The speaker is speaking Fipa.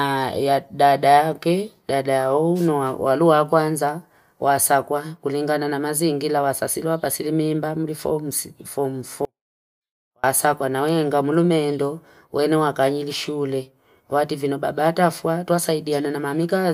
na ya dada ake dada unu walua kwanza wasakwa kulingana na mazingila wasasilia wakasili mimba nilu fomu fo waswakwa na wenga mulumeendo wenuwaka linyi shule watufu baba atwa twasaidiana na mami kazi